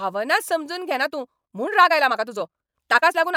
भावनाच समजून घेना तूं म्हूण राग आयला म्हाका तुजो. ताकाच लागून